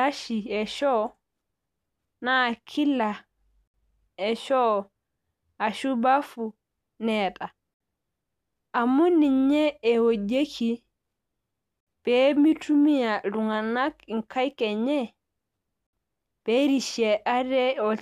burashi eshoo, naa kila shoo ashu bafu neeta amu ninye ewojieki pee mitumiya iltung'anak inkaek enye pee erishe ate